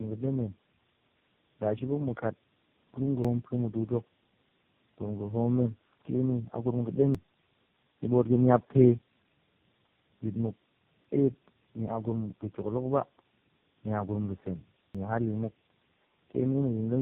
ga̱ ɗemen gashi buk ma̱ kat gurum ga̱ hoom pae mudu'ut hok, gurum ga̱ hoom men kemi a gurum ga̱ ɗemen. In ɓoot ga̱ niap pae yit muk ep ni a gurum ga̱ kiok lok ba, ni a gurum ga̱ sen nie hali muk. Kemi na̱ ɗin la